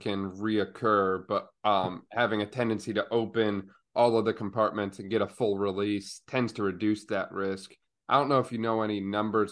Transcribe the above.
can reoccur, but um, having a tendency to open all of the compartments and get a full release tends to reduce that risk. I don't know if you know any numbers